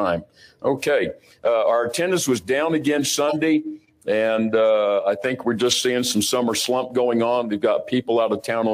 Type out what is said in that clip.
time? Okay, uh, our attendance was down again Sunday. And uh, I think we're just seeing some summer slump going on. They've got people out of town on